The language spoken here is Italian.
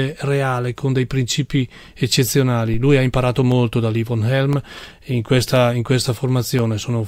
reale, con dei principi eccezionali. Lui ha imparato molto da Livon Helm in questa, in questa formazione, sono